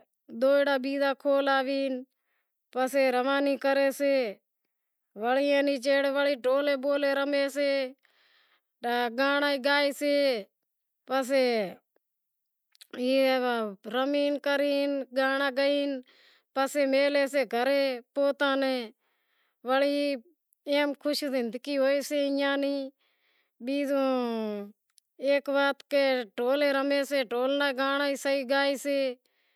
دوہڑا بیزا کھولاوی وڑی روانی کریسے وڑی ڈھولے رمے سے گانڑا گائیسے پسے ایئے رمی کری گانڑا گائی پسے میلے سے گھرے پوہتاں نی وڑی ایم خوش زندگی ہوئیسے ایئاں نی بیزو ایک وات کہ ڈھولے رمے سے